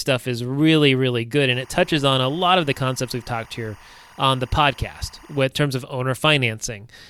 stuff is really, really good, and it touches on a lot of the concepts we've talked here on the podcast with terms of owner financing